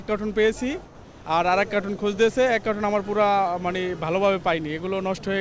এক কার্টুন পেয়েছি আর আর এক কার্টুন খুঁজতেছে এক কার্টুন আমার পুরা মানে ভালোভাবে পাইনি এগুলো নষ্ট হয়ে